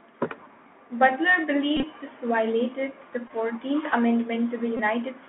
Butler believed this violated the Fourteenth Amendment to the United